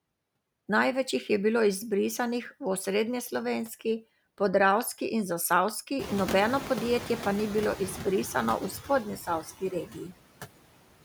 Največ jih je bilo izbrisanih v Osrednjeslovenski, Podravski in Zasavski, nobeno podjetje pa ni bilo izbrisano v Spodnjeposavski regiji.